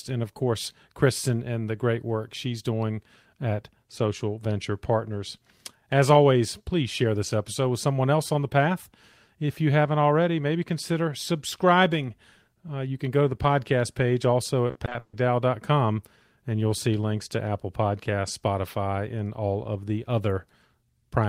and, of course, Kristen and the great work she's doing at Social Venture Partners. As always, please share this episode with someone else on the path. If you haven't already, maybe consider subscribing. Uh, you can go to the podcast page also at pattonmcdowell.com and you'll see links to Apple Podcasts, Spotify, and all of the other